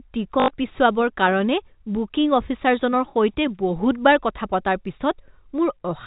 ticket পিছুৱাবৰ কাৰণে booking অফিচাৰজনৰ সৈতে বহুতবাৰ কথা পতাৰ পিছত মোৰ